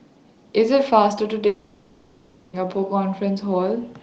IS IT faster to Take Singapore Conference Hall